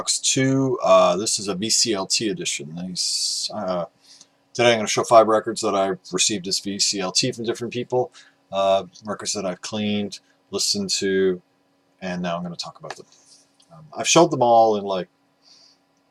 2. Uh, this is a VCLT edition. These, uh, today I'm going to show five records that I've received as VCLT from different people, uh, records that I've cleaned, listened to, and now I'm going to talk about them. Um, I've showed them all in like